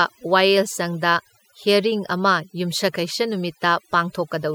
ꯋꯥꯌꯦꯜꯁꯪꯗ ꯍꯤꯢꯌꯔꯤꯡ ꯑꯃ ꯌꯨꯝꯖꯀꯩꯁ ꯅꯨꯃꯤꯠꯇ ꯄꯥꯡꯊꯣꯛꯀꯗꯧꯔꯤ꯫